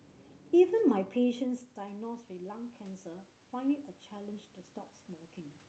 even my patients diagnosed with lung cancer find it a challenge to stop smoking